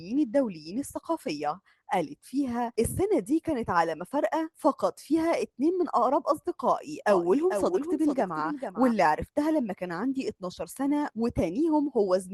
الدوليين الثقافية قالت فيها السنة دي كانت علامة فارقة فقط فيها اتنين من أقرب أصدقائي أولهم صديقتي بالجامعة واللي عرفتها لما كان عندي 12 سنة وتانيهم هو زميلي